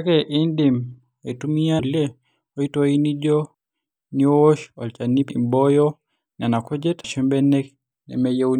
kake iindim aitumia nkulie oitoi nijo niosh olchani imbooyo nena kujit aashu benek nemeyieuni